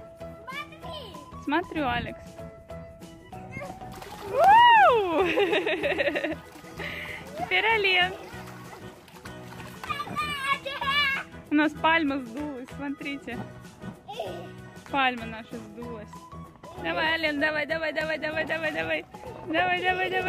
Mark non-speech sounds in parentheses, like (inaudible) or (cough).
Смотрю, Алекс. Теперь (laughs) Олен. У нас пальма сдулась, смотрите. Пальма наша сдулась. Давай, Олен, давай, давай, давай, давай, давай, давай. Давай, давай, давай.